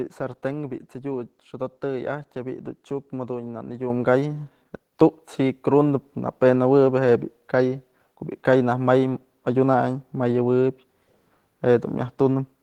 bi'i sarten je'e bi'i t'sëdyut xodotëy ajtyë je'e bi'i dun chuk muduntyë na nëdyum ka'ay, je'e tut's ji'i krundëbë, na pen jëwëbë je'e bi'i ka'ay, ko'o ni'i ka'ay may madyunay mayëwëb jedun myaj tunëp.